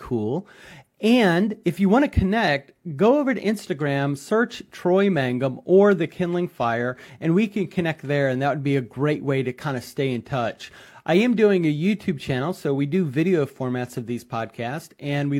cool. And if you want to connect, go over to Instagram, search Troy Mangum or The Kindling Fire, and we can connect there. And that would be a great way to kind of stay in touch. I am doing a YouTube channel, so we do video formats of these podcasts, and we'd